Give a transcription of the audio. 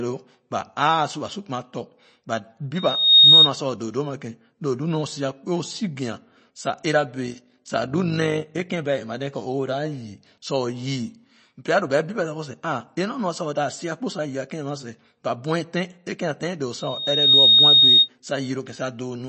loo ba su sa kuma tɔ ba dip ay nu a nwa sa o doo doo ama kèn lo nu nee o sia kpo é si gia a é ra bee sa lu nee é kèn ba ɛnma dee kɔ o da yii sa o yii pya lo ba bip a kɔ o da yii sa o yii pya lo ba bip a kɔ sa é nu lua sa o si akpo si yii akem amia se ba bweten é kèn a ten doo sa o ɛrɛ lo buɛ bɛɛ sa yii lo kèn sa doo nu